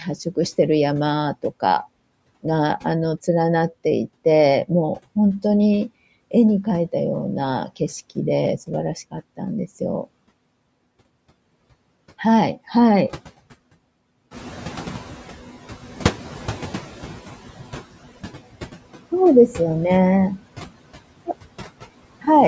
発色してる山とかがあの連なっていて、もう本当に絵に描いたような景色で素晴らしかったんですよ。はい、はい。そうですよね。は